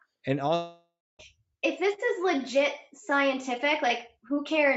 And also, if this is legit scientific, like who cares